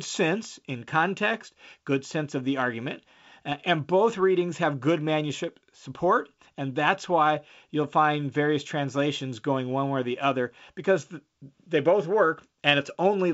sense in context, good sense of the argument and both readings have good manuscript support, and that's why you'll find various translations going one way or the other because they both work, and it's only